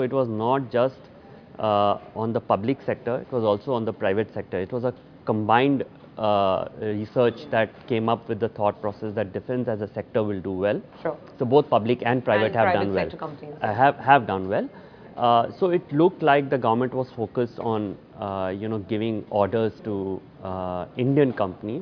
it was not just uh, on the public sector, it was also on the private sector. It was a combined uh, research that came up with the thought process that defense as a sector will do well. Sure. So both public and private and have private done well. Companies. Uh, have have done well. Uh, so it looked like the government was focused on uh, you know giving orders to uh, Indian companies,